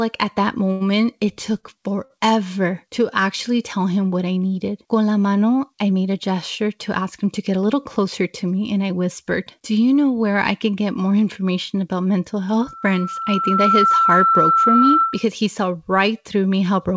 like at that moment, it took forever to actually tell him what I needed. Con la mano, I made a gesture to ask him to get a little closer to me and I whispered, Do you know where I can get more information about mental health? Friends, I think that his heart broke for me because he saw right through me how